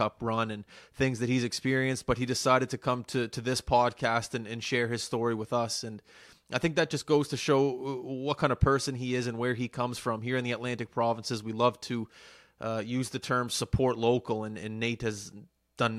Cup run and things that he's experienced. But he decided to come to, to this podcast and, and share his story with us. And I think that just goes to show uh, what kind of person he is and where he comes from. Here in the Atlantic provinces, we love to uh, use the term support local, and, and Nate has done